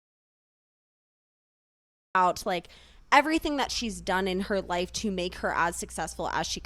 about like everything that she's done in her life to make her as successful as she